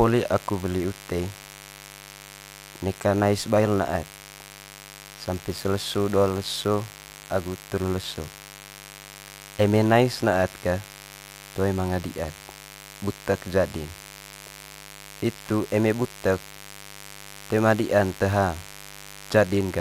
poli aku weli ute neka nais bail na'ad, sampe se leso dua leso agu telu leso. Eme nais na'ad ga toe manga di'ad butek jadi'n. Hitu eme butek toe ma di'an te hang, jadi'n